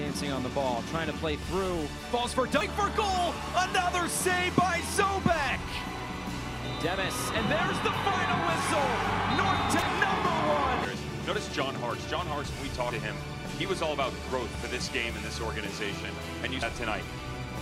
dancing on the ball, trying to play through. Falls for Donnelly, for goal! Another save by Zobek! Demis, and there's the final whistle. North Texas number one. Notice John Harkes. John Harkes. when we talked to him, he was all about growth for this game and this organization, and you that tonight.